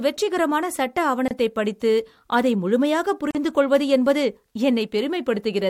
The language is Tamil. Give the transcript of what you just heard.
வெற்றிகரமான சட்ட ஆவணத்தைப் படித்து அதை முழுமையாகப் புரிந்துகொள்வது என்பது என்னைப் பெருமைப்படுத்துகிறது.